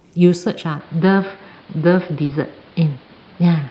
you search ah dove dove dessert mm ya